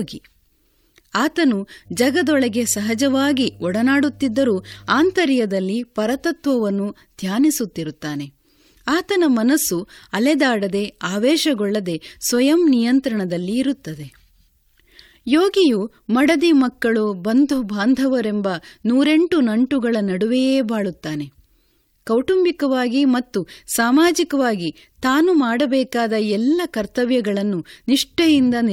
ಯೋಗಿ ಆತನು ಜಗದೊಳಗೆ ಸಹಜವಾಗಿ ಒಡನಾಡುತ್ತಿದ್ದರೂ ಆಂತರ್ಯದಲ್ಲಿ ಪರತತ್ವವನ್ನು ಧ್ಯಾನಿಸುತ್ತಿರುತ್ತಾನೆ ಆತನ ಮನಸ್ಸು ಅಲೆದಾಡದೆ ಆವೇಶಗೊಳ್ಳದೆ ಸ್ವಯಂ ನಿಯಂತ್ರಣದಲ್ಲಿ ಇರುತ್ತದೆ ಯೋಗಿಯು ಮಡದಿ ಮಕ್ಕಳು ಬಂಧು ಬಾಂಧವರೆಂಬ ನೂರೆಂಟು ನಂಟುಗಳ ನಡುವೆಯೇ ಬಾಳುತ್ತಾನೆ ಕೌಟುಂಬಿಕವಾಗಿ ಮತ್ತು ಸಾಮಾಜಿಕವಾಗಿ ತಾನು ಮಾಡಬೇಕಾದ ಎಲ್ಲ ಕರ್ತವ್ಯಗಳನ್ನು ನಿಷ್ಠೆಯಿಂದ